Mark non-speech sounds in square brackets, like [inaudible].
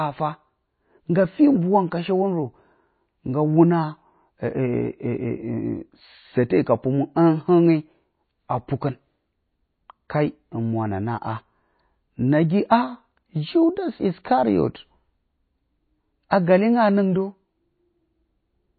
ha [hesitation] nggati mbwangɨ ka shəwonə ngga wuna [hesitation] səte ka pomə thɨng- ihɨnge a pwo kə kai hɨn mwo na naa ha nagigi ha judas is kari dot a galinga nəngɨ də